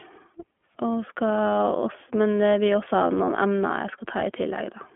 og skal ogs Men det blir også av noen emner jeg skal ta i tillegg, da.